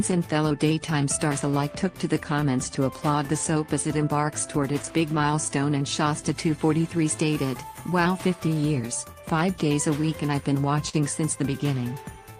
and fellow daytime stars alike took to the comments to applaud the soap as it embarks toward its big milestone and Shasta 243 stated, Wow 50 years, 5 days a week and I've been watching since the beginning.